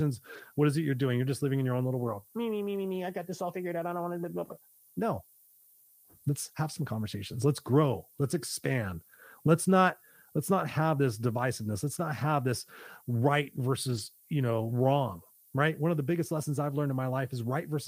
what is it you're doing? You're just living in your own little world. Me, me, me, me, me. I got this all figured out. I don't want to. No. Let's have some conversations. Let's grow. Let's expand. Let's not let's not have this divisiveness. Let's not have this right versus, you know, wrong, right? One of the biggest lessons I've learned in my life is right versus